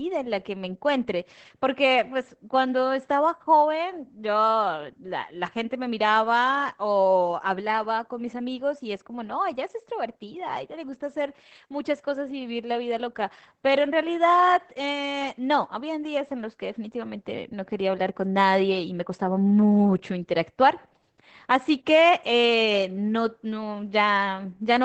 vida en la que me encuentre. Porque pues cuando estaba joven, yo, la, la gente me miraba o hablaba con mis amigos y es como, no, ella es extrovertida, a ella le gusta hacer muchas cosas y vivir la vida loca. Pero en realidad, eh, no, habían días en los que definitivamente no quería hablar con nadie y me costaba mucho interactuar. Así que eh, no, no, ya, ya no